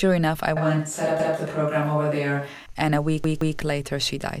sure enough, I went, set up the program over there, and a week later, she died.